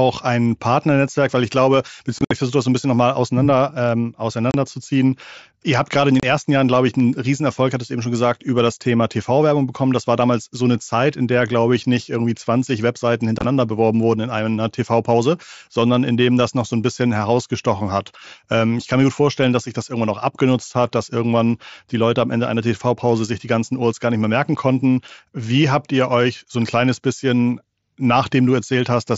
auch ein Partnernetzwerk, weil ich glaube, beziehungsweise ich versuche das so ein bisschen nochmal auseinander, mhm. ähm, auseinanderzuziehen. Ihr habt gerade in den ersten Jahren, glaube ich, einen Riesenerfolg, hat es eben schon gesagt, über das Thema TV-Werbung bekommen. Das war damals so eine Zeit, in der, glaube ich, nicht irgendwie 20 Webseiten hintereinander beworben wurden in einer TV-Pause, sondern in dem das noch so ein bisschen herausgestochen hat. Ähm, ich kann mir gut vorstellen, dass sich das irgendwann auch abgenutzt hat, dass irgendwann die Leute am Ende einer TV-Pause sich die ganzen Urls gar nicht mehr merken konnten. Wie habt ihr euch so ein kleines bisschen nachdem du erzählt hast, dass,